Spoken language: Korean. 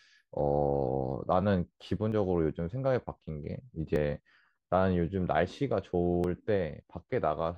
어, 나는 기본적으로 요즘 생각이 바뀐 게, 이제 나는 요즘 날씨가 좋을 때 밖에 나가서